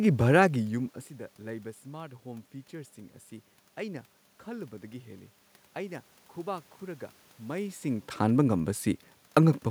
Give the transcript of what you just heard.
ꯚꯔꯥꯒꯤ ꯌꯨꯝ ꯑꯁꯤꯗ ꯂꯩꯕ ꯁ꯭ꯃꯥꯔꯠ ꯍꯣꯝ ꯐꯤꯆꯔꯁꯤꯡ ꯑꯁꯤ ꯑꯩꯅ ꯈꯜꯂꯨꯕꯗꯒꯤ ꯍꯦꯜꯂꯤ꯫ ꯑꯩꯅ ꯈꯨꯕꯥꯛ ꯈꯨꯔꯒ ꯃꯩꯁꯤꯡ ꯊꯥꯟꯕ ꯉꯝꯕꯁꯤ ꯑꯉꯛꯄ